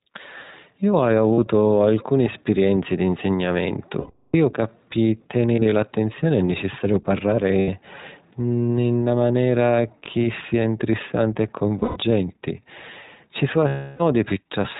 Jo haju avutu alcuni spirienzi di nsignamentu. Criju ca pi tèniri l’attenzioni è nicissariu parrari nni na manera chi sia ntirissanti e coinvolgenti. Ci su’ assai modi pi